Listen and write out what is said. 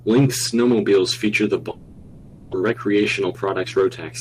Lynx snowmobiles feature the Recreational Products Rotax